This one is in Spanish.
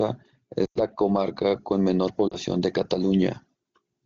es la comarca con menor población de Cataluña.